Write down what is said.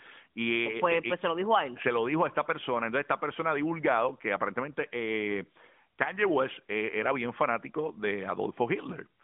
Y, eh, pues, pues eh, se lo dijo a él. Se lo dijo a esta persona. Entonces, esta persona ha divulgado que aparentemente Kanye West era bien fanático de Adolfo Hitler.